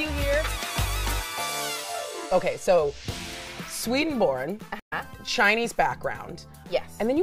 you here. Okay, so Sweden-born, uh -huh. Chinese background. Yes. And then you